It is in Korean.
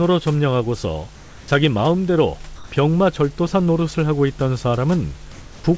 점령하고서 자기 마음대로 병마 절도사 노릇을 하고 있던 사람은